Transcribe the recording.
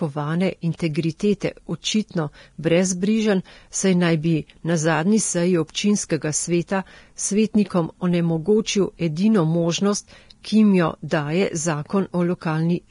pričakovane integritete očitno brezbrižen, saj naj bi na zadnji seji občinskega sveta svetnikom onemogočil edino možnost, ki jim jo daje Zakon o lokalni